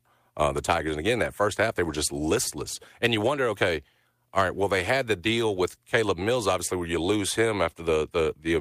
uh, the Tigers, and again that first half they were just listless, and you wonder, okay. All right. Well, they had the deal with Caleb Mills, obviously, where you lose him after the the the,